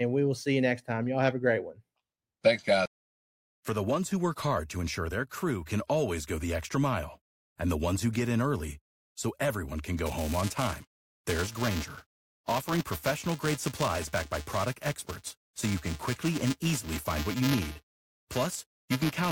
and we will see you next time. Y'all have a great one. Thanks, guys. For the ones who work hard to ensure their crew can always go the extra mile, and the ones who get in early so everyone can go home on time, there's Grainger, offering professional grade supplies backed by product experts so you can quickly and easily find what you need. Plus, you can count